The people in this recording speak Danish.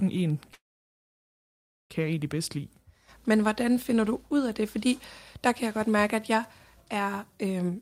en kan jeg egentlig bedst lide? Men hvordan finder du ud af det? Fordi der kan jeg godt mærke, at jeg er øhm,